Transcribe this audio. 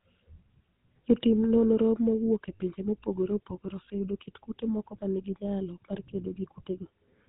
Jotim noniro mowuok e pinije mopogore opogore oseyudo kit kute moko ma niigi niyalo mar kedo gi kutego